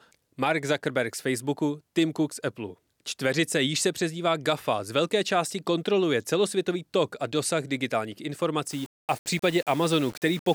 Mark Zuckerberg z Facebooku, Tim Cook z Apple. Čtveřice, již se přezdívá GAFA, z velké části kontroluje celosvětový tok a dosah digitálních informací a v případě Amazonu, který